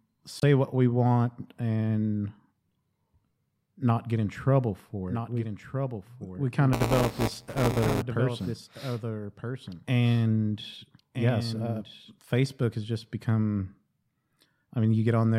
say what we want and not get in trouble for it. We we kind of develop this other person, and yes, uh, Facebook has just become. I mean, you get on